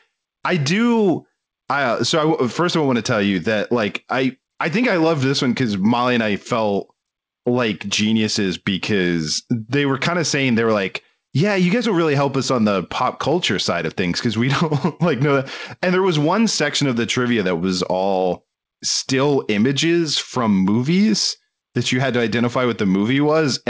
I do. I uh, so i w- first of all I want to tell you that like I I think I loved this one because Molly and I felt like geniuses because they were kind of saying they were like yeah, you guys will really help us on the pop culture side of things because we don't like know that. And there was one section of the trivia that was all still images from movies that you had to identify what the movie was.